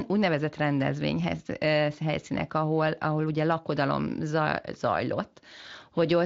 úgynevezett rendezvényhez helyszínek, ahol, ahol ugye lakodalom zajlott, hogy